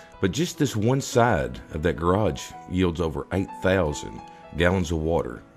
but just this one side of that garage yields over 8,000 gallons of water,